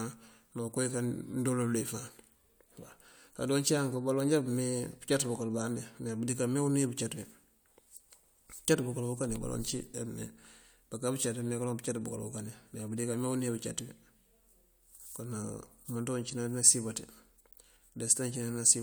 fáan ná koo kandoolul wí fáan. Adon ci yank baloŋ já bëmee pëcaţ bukal abanda me budi kamee unú wí bëcaţ wí. Pëcaţ bukal awokani baloŋ cí ibumee baká pëcaţ bëmee kaloŋ pëcaţ bukal awokani me budi kame unú wí bëcaţ wí. Kon wumënţa wuŋ acína nasiyën baţí, desëteŋ cína dí nasiyën